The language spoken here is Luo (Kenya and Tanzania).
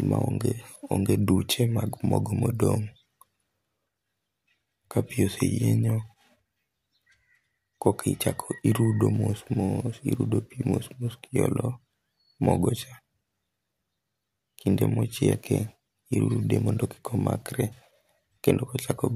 maonge duchemag mogo modong ka pii oseyienyo koka ichako irudo mos mos, irudo pii mos mos kiolo mogo cha. Kinde mochieke irude mondo kik omakre, kendo kochako